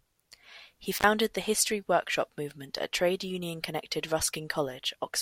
He founded the History Workshop movement at trade union connected Ruskin College,